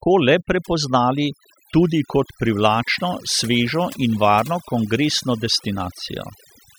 tako le prepoznali tudi kot privlačno, svežo in varno kongresno destinacijo.